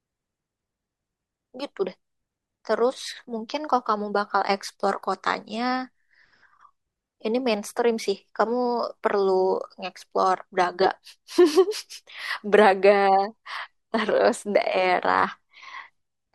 Gitu deh. Terus mungkin kalau kamu bakal explore kotanya, ini mainstream sih. Kamu perlu nge-explore Braga. Braga, terus daerah